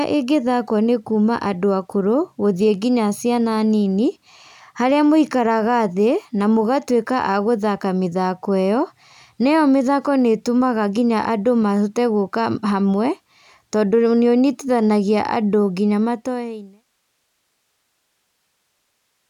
ĩngĩthakwo nĩ kuma andũ akũrũ, gũthiĩ nginya ciana nini, harĩa mũikaraga thĩ, na mũgatuĩka a gũthaka mĩthako ĩyo, nĩyo mĩthako nĩtũmaga nginya andũ mahote gũka hamwe, tondũ nĩũnyitithanagia andũ nginya matoyaine, namagatuĩka nginya a kũmenyana